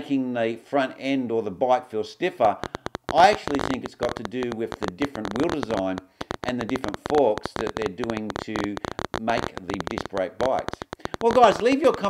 making the front end or the bike feel stiffer, I actually think it's got to do with the different wheel design and the different forks that they're doing to make the disc brake bikes. Well, guys, leave your comments